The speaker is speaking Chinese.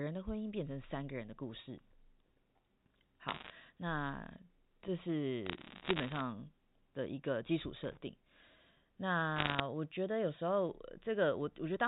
人的婚姻变成三个人的故事。好，那这是基本上的一个基础设定。那我觉得有时候这个，我我觉得待